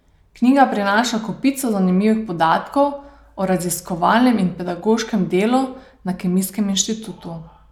Knjiga prinaša kopico zanimivih podatkov o raziskovalnem in pedagoškem delu na Kemijskem inštitutu.